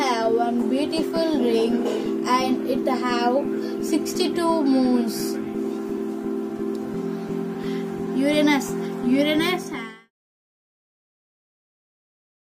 have one beautiful ring and it have 62 moons. Uranus Uranus have thick layer of gas.